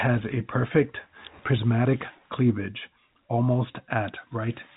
has a perfect, prismatic cleavage, almost at right